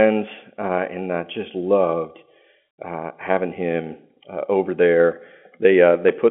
friends uh, and just loved having him over there. They they put